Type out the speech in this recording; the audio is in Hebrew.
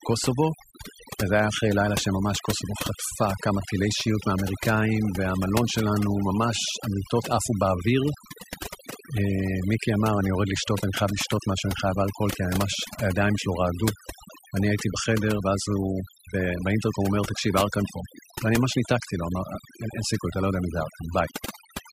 בקוסובו. זה היה אחרי לילה שממש קוסובו חטפה כמה טילי שיוט מהאמריקאים, והמלון שלנו ממש, המיטות עפו באוויר. אה, מיקי אמר, אני יורד לשתות, אני חייב לשתות משהו, אני חייב אלכוהול, כי ממש הידיים שלו רעדו. אני הייתי בחדר, ואז הוא באינטרקום אומר, תקשיב, ארקן פה. ואני ממש ניתקתי לו, אמר, אין, אין סיכוי, אתה לא יודע מי זה ארקן, ביי.